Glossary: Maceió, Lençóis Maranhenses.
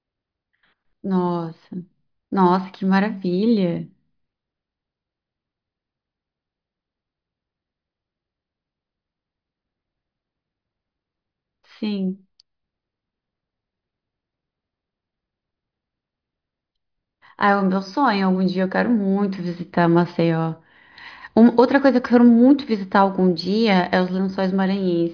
Nossa, nossa, que maravilha! Sim. Ah, é o meu sonho. Algum dia eu quero muito visitar Maceió. Um- outra coisa que eu quero muito visitar algum dia é os Lençóis Maranhenses.